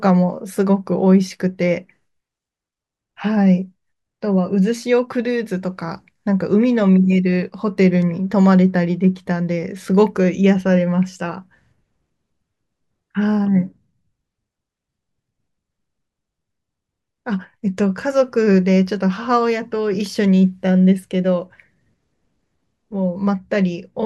かもすごく美味しくて、はい。あとは、渦潮クルーズとか、なんか海の見えるホテルに泊まれたりできたんで、すごく癒されました。はい。あ、えっと、家族でちょっと母親と一緒に行ったんですけど、もうまったり温